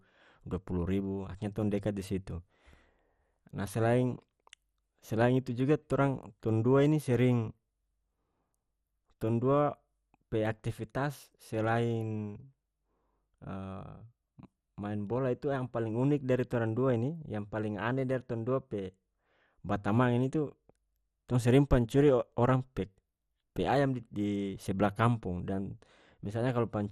dua puluh ribu akhrnya tong dekat disitu nah selain- selain itu juga torang tong dua ini sering tong dua pe aktifitas selain m-main bola itu yang paling unik dari torang dua ini yang paling aneh dari tong dua pe batamang yang itu tong sering pancuri o- orang pe- pe ayam di- di sebelah kampong dan misalnya kalu pancuri